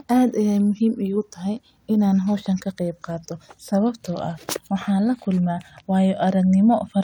Aad ayeey muhiim iigu tahay inaan ka qeeb qaato waxeey